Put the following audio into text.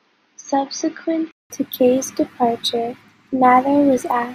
Subsequent to Kaye's departure, Nather was asked